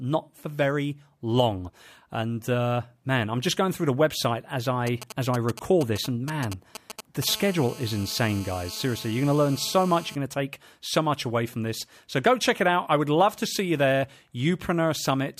not for very long. And uh, man, I'm just going through the website as I as I recall this, and man, the schedule is insane, guys. Seriously, you're going to learn so much. You're going to take so much away from this. So go check it out. I would love to see you there. Youpreneur Summit.